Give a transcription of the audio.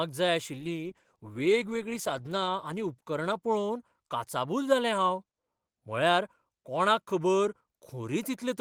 जाय आशिल्लीं वेगवेगळीं साधनां आनी उपकरणां पळोवन काचाबूल जालें हांव. म्हळ्यार, कोणाक खबर खोरींच इतले